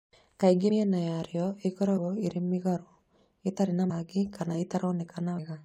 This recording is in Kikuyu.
Kaingĩ mĩena yarĩo ĩkoragwo ĩrĩ mĩgarũ, ĩtarĩ na marangi, kana ĩtaroneka wega.